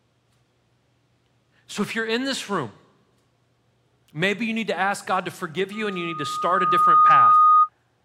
So if you're in this room, Maybe you need to ask God to forgive you and you need to start a different path.